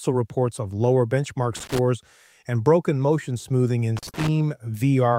reports of lower benchmark scores and broken motion smoothing in Steam VR.